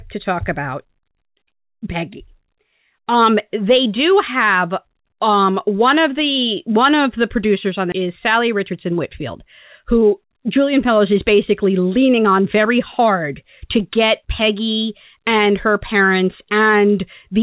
to talk about Peggy. Um, they do have um one of the one of the producers on the is Sally Richardson Whitfield, who Julian Fellowes is basically leaning on very hard to get Peggy and her parents and the